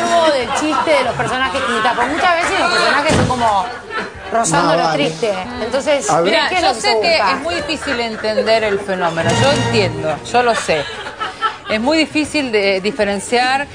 del chiste de los personajes que invitas Porque muchas veces los personajes son como rozando triste. Entonces, yo sé que es muy difícil entender el fenómeno. Yo entiendo, yo lo sé. Es muy difícil de diferenciar